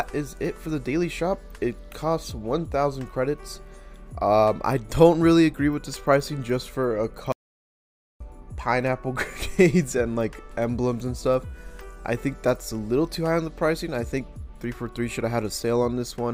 is it for the daily shop. It costs 1,000 credits. Um, I don't really agree with this pricing just for a couple pineapple grenades and like emblems and stuff. I think that's a little too high on the pricing. I think 343 should have had a sale on this one.